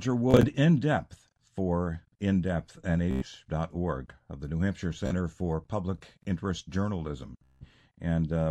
Wood, in depth for indepthnh.org of the New Hampshire Center for Public Interest Journalism. And uh,